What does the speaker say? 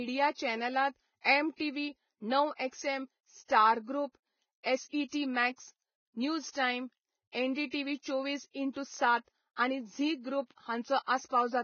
media चॅनलांत, MTV, णव XM, star group, SET Max, news time, NDTV चोवीस into सात आनी झी ग्रुप हांचो आस्पाव